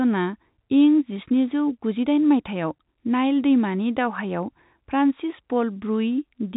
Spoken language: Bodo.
इं जिस्निजौ गुजिदाइन माइथायाव नाइल दैमानि दावहायाव फ्रांसिस प'ल ब्रुई